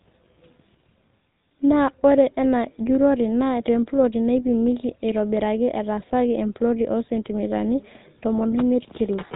Naa ore ena jurrore naa temploti naipimiki aaitobiraki etaasaki emploti oo sentimitani tomon omiet kila.